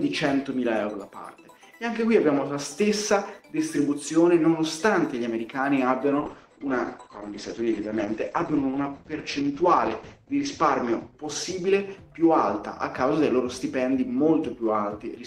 di 100.000 euro da parte. E anche qui abbiamo la stessa distribuzione nonostante gli americani abbiano una, parlo di Stati Uniti ovviamente, abbiano una percentuale di risparmio possibile più alta a causa dei loro stipendi molto più alti